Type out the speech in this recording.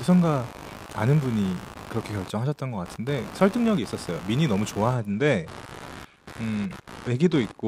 어디선가 아는 분이 그렇게 결정하셨던 것 같은데 설득력이 있었어요. 미니 너무 좋아하는데 음, 애기도